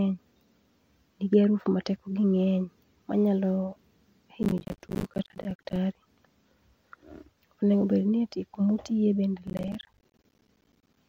ni gi arufu ma teko gi ng'eny manyalo hinyo jatuo kata daktari. Onego bed ni kumutiye be ler